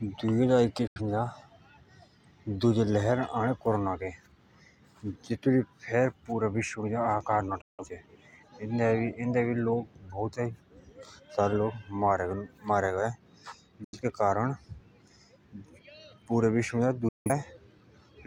दुईहजार ईकिश मुझ दुजे लहर आअणे कोरोना के हेतु लेई पुरे विश्व मुझ अहाकार नटे मचे बोउतेइ लोग नटे मरे जेतूके कारण पुरे विश्व मुझ दुजाए